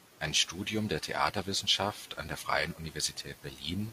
Ein Studium der Theaterwissenschaft an der Freien Universität Berlin